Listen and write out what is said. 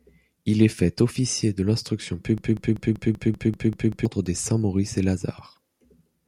Il est fait Officier de l'Instruction publique l'ordre des Saints-Maurice-et-Lazare.